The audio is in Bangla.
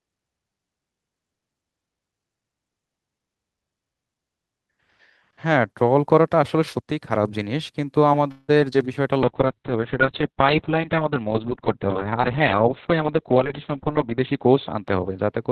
হ্যাঁ ট্রল করাটা আসলে সত্যিই খারাপ জিনিস কিন্তু আমাদের যে বিষয়টা লক্ষ্য রাখতে হবে সেটা হচ্ছে পাইপ লাইনটা আমাদের মজবুত করতে হবে আর হ্যাঁ অবশ্যই আমাদের কোয়ালিটি সম্পন্ন বিদেশি কোচ আনতে হবে যাতে